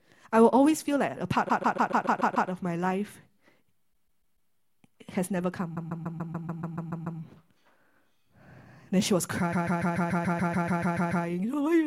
I will always feel like a part of my life has never come. And then she was crying, why are you